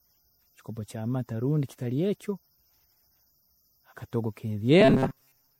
ekikopo kyamata, rundi kitari ekyo, akatogo kebyenda,